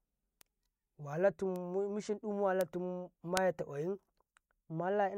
walatomu mumusen du walatimu mayati ƙwayin mala